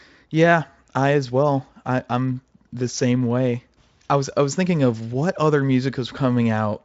Yeah, I as well. I, I'm the same way. I was I was thinking of what other music was coming out